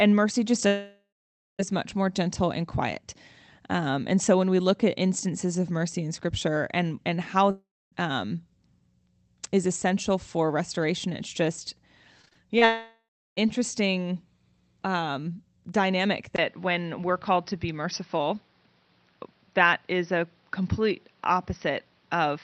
and mercy just is much more gentle and quiet. Um, and so when we look at instances of mercy in Scripture and and how um, is essential for restoration. It's just, yeah, interesting um, dynamic that when we're called to be merciful, that is a complete opposite of